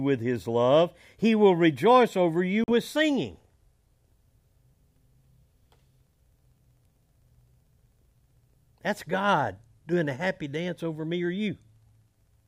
with his love. He will rejoice over you with singing. That's God doing a happy dance over me or you.